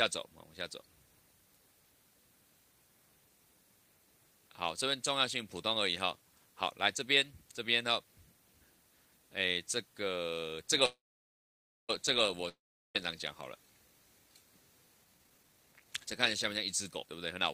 下走，往下走。好，这边重要性普通而已哈。好，来这边，这边哈。哎，这个、这个、这个，我现场讲好了。再看下面像一只狗，对不对？很好